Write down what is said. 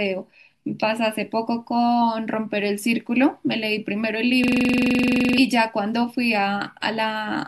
veo. Me Pasa hace poco con Romper el Círculo, me leí primero el libro Y ya cuando fui a, a la,